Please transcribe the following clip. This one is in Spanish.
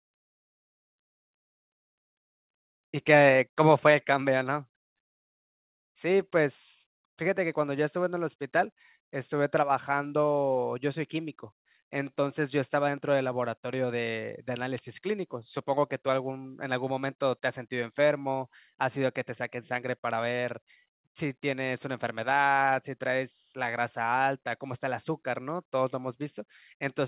¿Y que cómo fue el cambio, no? Sí, pues fíjate que cuando yo estuve en el hospital, estuve trabajando, yo soy químico, entonces yo estaba dentro del laboratorio de, de análisis clínico. Supongo que tú algún, en algún momento te has sentido enfermo, ha sido que te saquen sangre para ver si tienes una enfermedad, si traes la grasa alta, cómo está el azúcar, ¿no? Todos lo hemos visto. Entonces